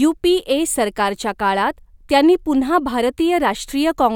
UPA. सरकारच्या काळात त्यांनी पुन्हा भारतीय राष्ट्रीय